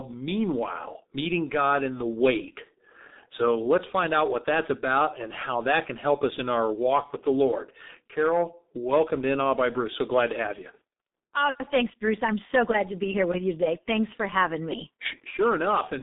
Meanwhile, Meeting God in the Wait. So let's find out what that's about and how that can help us in our walk with the Lord. Carol, welcome to In Awe by Bruce. So glad to have you. Oh, thanks, Bruce. I'm so glad to be here with you today. Thanks for having me. Sure enough. And